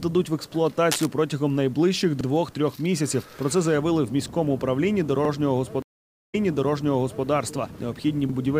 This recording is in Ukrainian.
здадуть в експлуатацію протягом найближчих двох-трьох місяців. Про це заявили в міському управлінні дорожнього господарства. Необхідні будівельні